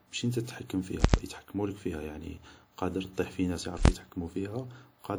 ماشي نتا تتحكم فيها ، يتحكمولك فيها يعني قادر طيح في ناس يعرفو يتحكمو فيها و قادر